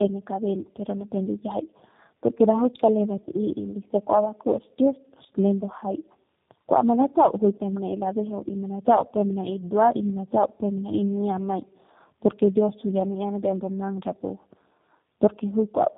ne kaben pero nipem likiajay porque rajuik kale bat'ey y se kua bakuts dios pus lembu jay kua manatsau juy peuk mana'ey malabejeu y manatsau peuk manaey ndua y manatsau peuk manaey nia maiñ porque dios juy ya nipep mbumang mi'ia rapu porque juy kua